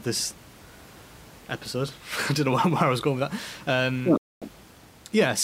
this episode. I don't know where I was going with that. Um, yeah. yeah.